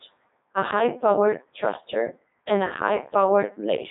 a high-powered thruster, and a high-powered laser.